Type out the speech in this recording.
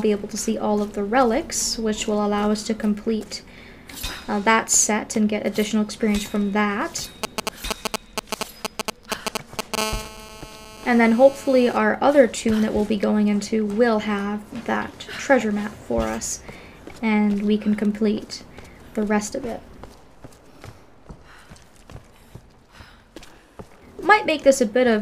be able to see all of the relics, which will allow us to complete uh, that set and get additional experience from that. And then hopefully our other tomb that we'll be going into will have that treasure map for us. And we can complete the rest of it. Might make this a bit of